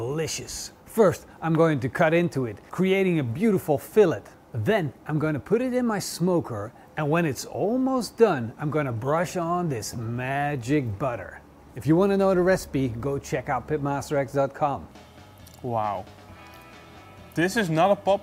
delicious. First, I'm going to cut into it, creating a beautiful fillet. Then I'm going to put it in my smoker and when it's almost done, I'm going to brush on this magic butter. If you want to know the recipe, go check out pitmasterx.com. Wow. This is not a popular